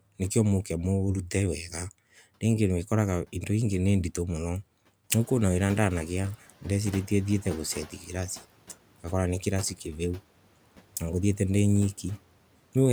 nike muurute wega. Ringi nukoraga indo ingi niindito muno. Nie kwi wira ndanagia. ndearitie nthieta kuseti i kirasi. Ngakora ni kirasi kiviu na nguthieta ni wiki. Riu